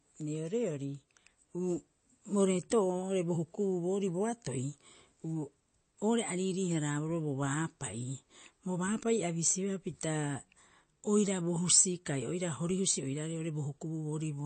i reoreori uu boreeto'oo oo'ore boorii hukubuu boatoi, uu oo'ore a riirii- haraaboro bo baapa'i. Bo baapa'i a bisioea pita oira bo husi kai oira hori husi oiraarei bo hukubuutoi boorii